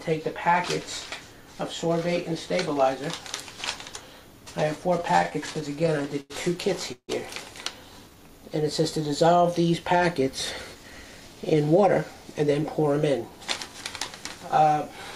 take the packets of sorbate and stabilizer. I have four packets because, again, I did two kits here. And it says to dissolve these packets in water and then pour them in. Uh,